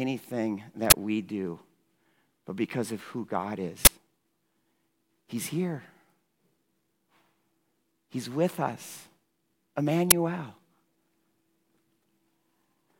anything that we do, but because of who God is, He's here. He's with us. Emmanuel.